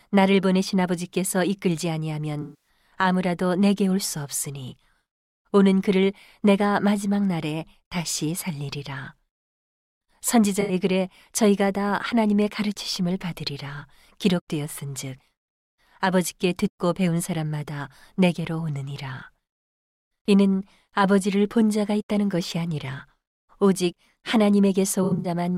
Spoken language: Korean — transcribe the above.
나를 보내신 아버지께서 이끌지 아니하면 아무라도 내게 올 수 없으니 오는 그를 내가 마지막 날에 다시 살리리라. 선지자의 글에 저희가 다 하나님의 가르치심을 받으리라 기록되었은즉 아버지께 듣고 배운 사람마다 내게로 오느니라. 이는 아버지를 본 자가 있다는 것이 아니라 오직 하나님에게서 온 자만